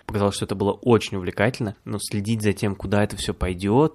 Показалось, что это было очень увлекательно, но с следить за тем, куда это все пойдет